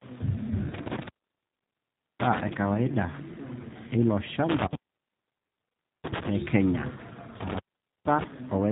kawaida ana ilchampa le kenya o